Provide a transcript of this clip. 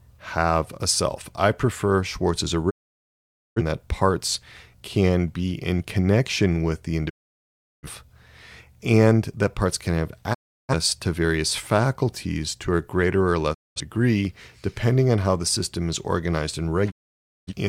have a self. I prefer Schwartz's original that parts can be in connection with the self and that parts can have access to various faculties to a greater or lesser degree, depending on how the system is organized and